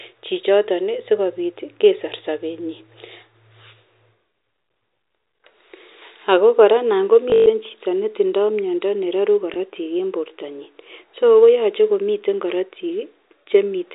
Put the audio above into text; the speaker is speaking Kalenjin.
chichiton sikobit kesor sabenyin ako koraa anan komiten Chito netindoi miando neraru korotik en borta nyin so koyache komiten Karatik Chemiten